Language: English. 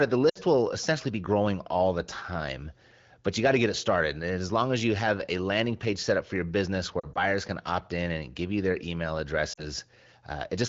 the list will essentially be growing all the time. But you got to get it started. And as long as you have a landing page set up for your business where buyers can opt in and give you their email addresses, uh, it just